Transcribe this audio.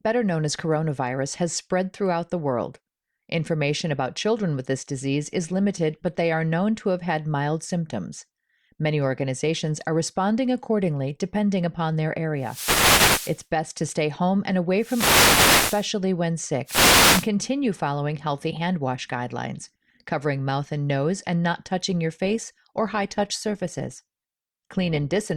better known as coronavirus, has spread throughout the world. Information about children with this disease is limited, but they are known to have had mild symptoms. Many organizations are responding accordingly depending upon their area. It's best to stay home and away from others, especially when sick, and continue following healthy hand wash guidelines, covering mouth and nose and not touching your face or high touch surfaces. Clean and disinfect